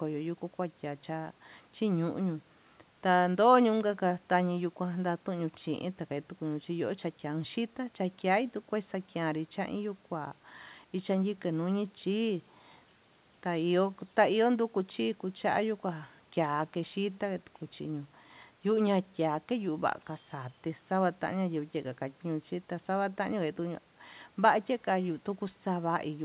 kua yayuku kua kuachá chiñuu ñuu tañoño yukua chikatandoño yuu kuá, toñochindo tuño chiyocha yachinda chakiai tuu kue xa'a kianri chain yuu kua, ichandike kuke ñonri chí tai tai nduku koyo nduku chanri kuá kia ki xhita kuchi ño'o yuña vate ñukeña kaxate xavakaña kuyegua yonxitá, axavataña kutuñua vaye yakuyu xavakaye yun